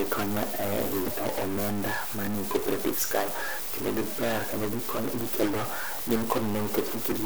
gikonyo e rito omenda manie cooperatives kanyo kendo giber ,kendo gikonyo ,gikelo gin kod nengo nikech girito